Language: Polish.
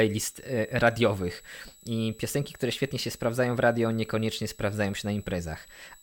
playlist y, radiowych. I piosenki, które świetnie się sprawdzają w radio, niekoniecznie sprawdzają się na imprezach.